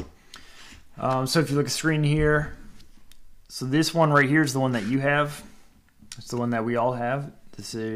Um, so if you look at the screen here, so this one right here is the one that you have. It's the one that we all have. This is,